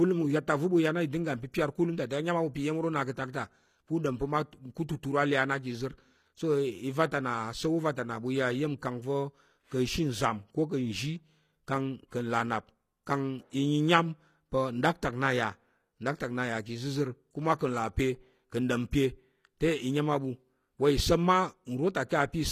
kulum u ya atak va̱ uza̱ i piyar ta te. u ɗom pa̱ ma tutur ale á na ka̱ ìzər, asa̱l- wu iva ta nna ɓu ya iya̱mkang va̱ ka̱ ashe nzam ko kà̱ nzhi kang ka̱ nlà nnap, kang iyiyam pa̱ nɗaktak nna yà, nɗaktak nnà yà ka̱ ìzəzər kuma ka̱ nlà pe, ka̱ n ɗom pe te i nyam á ɓu wa ìsa̱m mma, nro ta kang a yà pa̱